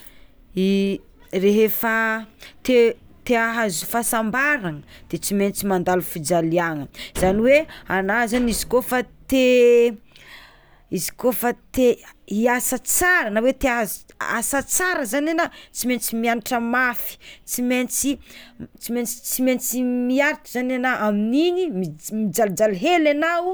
I rehefa te te ahazo fahasambarana de tsy maintsy mandalo fijaliagna, zany hoe agna zany izy kôfa te izy kôfa te hiasa tsara na hoe te ahazo asa tsara zany ana tsy maintsy miagnatra mafy, tsy maintsy tsy maintsy miaritry zany anao amin'igny mi- mijalijaly hely enao